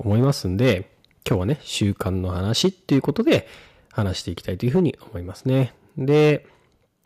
思いますんで、今日はね、習慣の話っていうことで話していきたいというふうに思いますね。で、